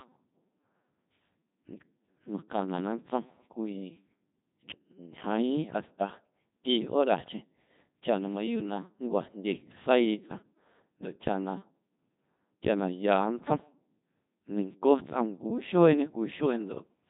macaⁿnaꞌ na nntsom cwii ñjeeⁿ hasta qui horacheⁿ chaꞌ na mayuuꞌ na nncuajndye seiiꞌ tsꞌaⁿ ndoꞌ chaꞌ quia na ya nntsom neiⁿnco tsꞌoom cwiwixueeñe ndoꞌ